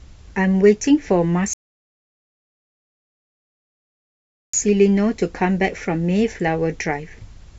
I am waiting for Marcelino to come back from Mayflower Drive